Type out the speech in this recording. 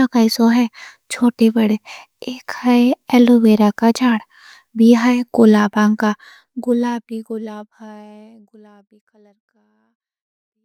لگائے سو ہے، چھوٹے بڑے ایک ہے۔ ایک ہے ایلو ویرا کا جھاڑ، بھی ہے گلاباں کا۔ گلابی گلاب ہے، گلابی کلر کا بھی،